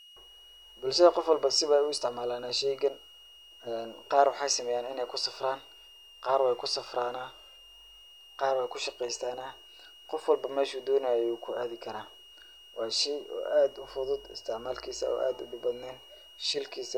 Bulshada qof walbo si bey u istcmaalan sheygan qaar waxay sameyan inay ku safran qaar wey ku safrana qaar way ku shaqeystana qof walba meshu doonaya ayu ku adi kara. Waa shay aad u fudud isticmalikiisa oo aad u dib badneyn shilkiisa